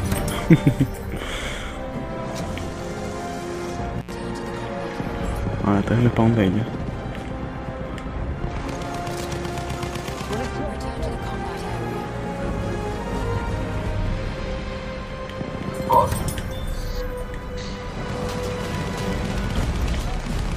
Ah, het hele pand heen,